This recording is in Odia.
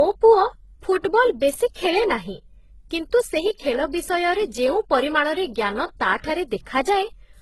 ପୁଅ ଫୁଟବଲ ବେଶୀ ଖେଳେ ନାହିଁ, କିନ୍ତୁ ସେହି ଖେଳ ବିଷୟରେ ଯେଉଁ ପରିମାଣରେ ଜ୍ଞାନ ତା'ଠାରେ ଦେଖାଯାଏ,